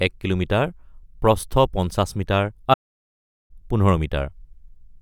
এক কিলোমিটাৰ, প্ৰস্থ ৫০ metre ১৫ metre.